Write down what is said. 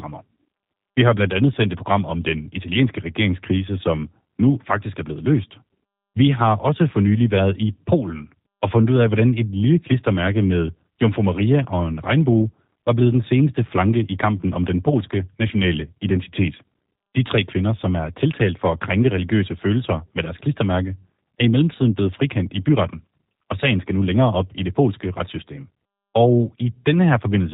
programmer. Vi har blandt andet sendt et program om den italienske regeringskrise, som nu faktisk er blevet løst. Vi har også for nylig været i Polen og fundet ud af, hvordan et lille klistermærke med Jomfru Maria og en regnbue var blevet den seneste flanke i kampen om den polske nationale identitet. De tre kvinder, som er tiltalt for at krænke religiøse følelser med deres klistermærke, er i mellemtiden blevet frikendt i byretten, og sagen skal nu længere op i det polske retssystem. Og i denne her forbindelse